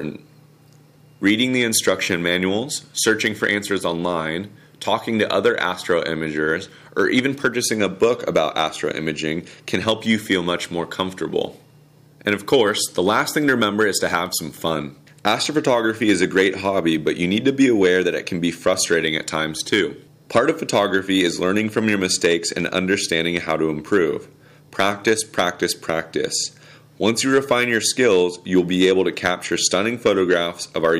Reading the instruction manuals, searching for answers online, talking to other astro imagers, or even purchasing a book about astro imaging can help you feel much more comfortable. And of course, the last thing to remember is to have some fun. Astrophotography is a great hobby, but you need to be aware that it can be frustrating at times too. Part of photography is learning from your mistakes and understanding how to improve. Practice, practice, practice. Once you refine your skills, you'll be able to capture stunning photographs of our